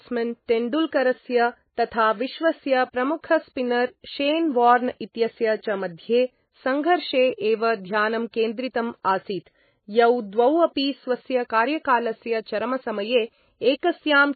batsman तेण्डुलकरस्य तथा विश्वस्य प्रमुख स्पिनर् शेन् वार्न् इत्यस्य च मध्ये सङ्घर्षे एव ध्यानं केन्द्रितम् आसीत्, यौ द्वौ अपि स्वस्य कार्यकालस्य चरमसमये एकस्यां